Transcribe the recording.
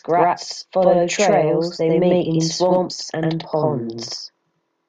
Muskrats follow trails they make in swamps and ponds.